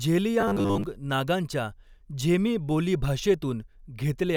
झेलियांगरोंग नागांच्या झेमी बोलीभाषेतून घेतले